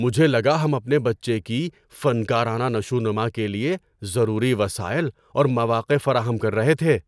مجھے لگا ہم اپنے بچے کی فنکارانہ نشوونما کے لیے ضروری وسائل اور مواقع فراہم کر رہے تھے۔